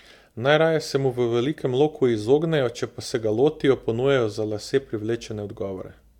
Najraje se mu v velikem loku izognejo, če pa se ga lotijo, ponujajo za lase privlečene odgovore.